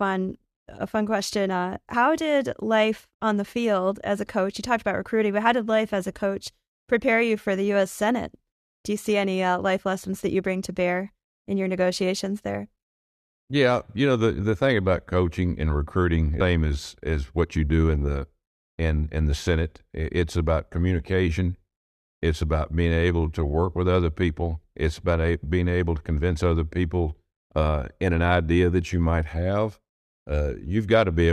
fun a fun question. Uh, how did life on the field as a coach? You talked about recruiting, but how did life as a coach prepare you for the U.S. Senate? Do you see any uh, life lessons that you bring to bear in your negotiations there? Yeah, you know the the thing about coaching and recruiting is same as as what you do in the in in the Senate. It's about communication. It's about being able to work with other people. It's about a, being able to convince other people uh, in an idea that you might have. Uh, you've got to be